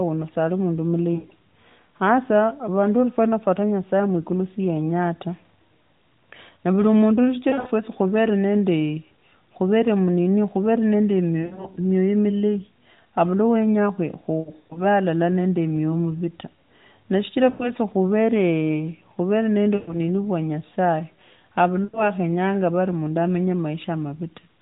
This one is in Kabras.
uono sali mundu mulei ta hasa vandu ori fwanofo ata nyasaye mwikulu siyenyaa ta nee vulimunelu shichira fwesi khuvere nandee khuvere munini khuvere nende emyoyo mulei avulaowenyaa ooh khuvaa kalala na omyoyo mivi ta nee shichira fwesi khweree nende vunini vwa nyasaye olulao wenyanga mundu amenye maisha mawita.